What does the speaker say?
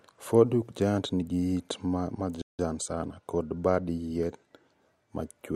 Ford Hook Giant nigi yiit ma majan sana kod bad yiet machwecho.